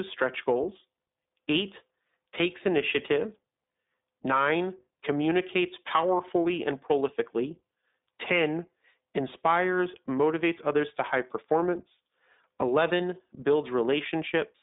stretch goals. Eight, takes initiative. Nine, communicates powerfully and prolifically. 10. Inspires, motivates others to high performance. 11. Builds relationships.